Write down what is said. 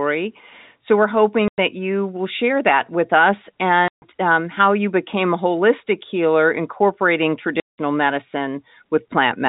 So we're hoping that you will share that with us and um, how you became a holistic healer, incorporating traditional medicine with plant